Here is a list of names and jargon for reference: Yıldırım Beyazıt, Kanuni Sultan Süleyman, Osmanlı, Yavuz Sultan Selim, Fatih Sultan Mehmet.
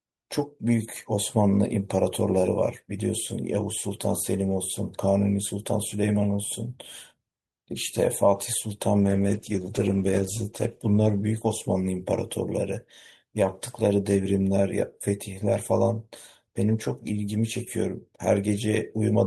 Çok büyük Osmanlı imparatorları var biliyorsun. Yavuz Sultan Selim olsun, Kanuni Sultan Süleyman olsun. İşte Fatih Sultan Mehmet, Yıldırım Beyazıt hep bunlar büyük Osmanlı imparatorları. Yaptıkları devrimler, ya- fetihler falan benim çok ilgimi çekiyor. Her gece uyumadan